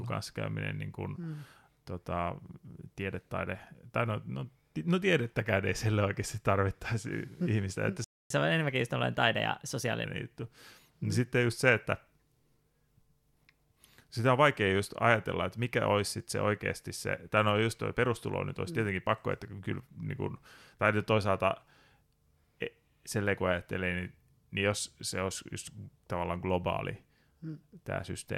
kuin kanssakäyminen, niin kuin, mm. tota, tiedetaide, tai no, no no tiedettäkään ei sille oikeasti tarvittaisi ihmistä, että se on enemmänkin just taide ja sosiaalinen juttu. Niin mm. sitten just se, että sitä on vaikea just ajatella, että mikä olisi sit se oikeasti se, tai no just tuo perustulo nyt olisi mm. tietenkin pakko, että kyllä niin kun, tai toisaalta selleen kun ajattelee, niin, niin jos se olisi just tavallaan globaali mm. tämä systeemi,